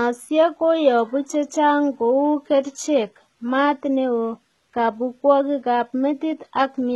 koyobu chechang' kouu kercheek, maat neoo, kabukwogik ab metit ak